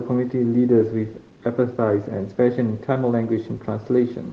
community leaders with expertise and in Tamil language and translation